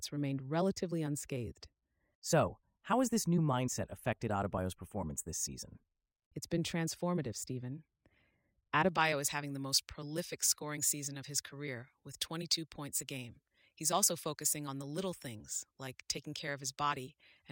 remained relatively unscathed. So, how has this new mindset affected Adebayo's performance this season? It's been transformative, Stephen. Adebayo is having the most prolific scoring season of his career, with 22 points a game. He's also focusing on the little things, like taking care of his body